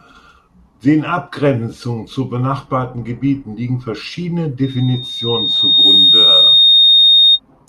Den Abgrenzungen zu benachbarten Gebieten liegen verschiedene Definitionen zugrunde.